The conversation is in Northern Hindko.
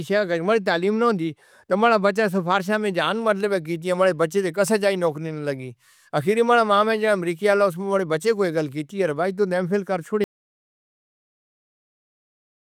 جیسے ہماری تعلیم نہ ہووے گی تاں ہمارا بچّہ سفرشمی جان میں کیتی۔ ہمارے بچّے کسے چاہے نوکری نہ لگی۔ آخری ہمارا ماما امریکہ وچ بچّے کوئی غلطی کیتی تے بھائی تُو ایم فل کر چھوڑ۔